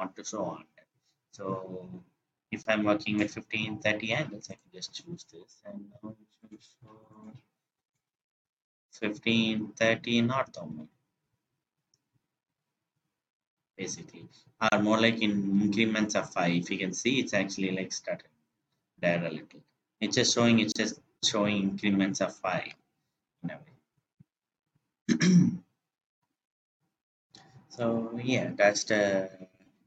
want to show on it. So if I'm working with 15, 30 angles, I can just choose this and now choose 15, 30 north only basically are more like in increments of 5 if you can see it's actually like started there a little it's just showing it's just showing increments of 5 in a way so yeah that's the